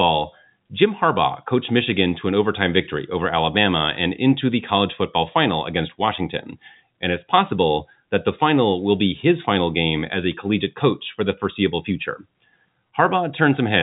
football, Jim Harbaugh coached Michigan to an overtime victory over Alabama and into the college football final against Washington. And it's possible that the final will be his final game as a collegiate coach for the foreseeable future. Harbaugh turned some